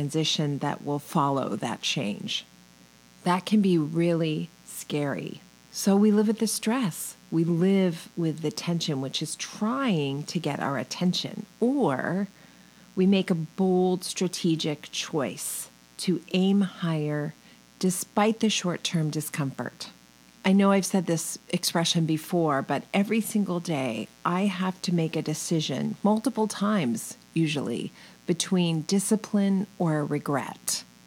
transition that will follow that change. That can be really scary. So we live with the stress. We live with the tension, which is trying to get our attention. Or we make a bold strategic choice to aim higher despite the short term discomfort. I know I've said this expression before, but every single day I have to make a decision, multiple times usually, between discipline or regret.